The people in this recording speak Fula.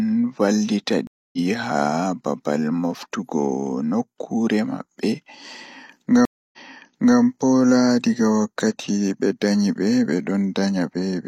caɗeele ngal e siki ngam sabu holla e ngal mirror. Fota njillataa nder haɓtude ko e moƴƴaare. Njillataa kaŋko